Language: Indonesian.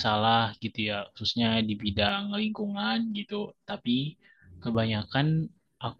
masalah gitu ya, khususnya di bidang lingkungan gitu. Tapi kebanyakan aku